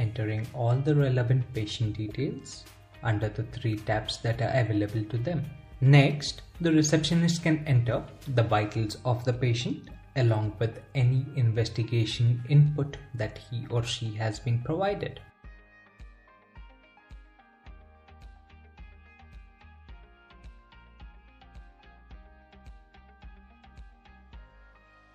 entering all the relevant patient details under the three tabs that are available to them. Next, the receptionist can enter the vitals of the patient along with any investigation input that he or she has been provided.